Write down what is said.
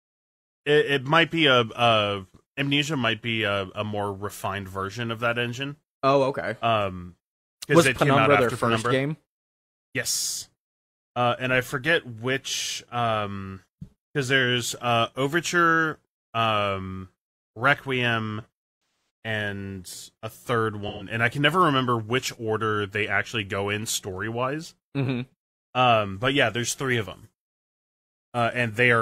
It, it might be a, a Amnesia might be a, a more refined version of that engine. Oh, okay. Um, was Penumbra their first Penumbra. game? Yes. Uh, and I forget which, um, because there's uh, Overture, um, Requiem, and a third one, and I can never remember which order they actually go in story wise. Mm-hmm. Um, but yeah, there's three of them, uh, and they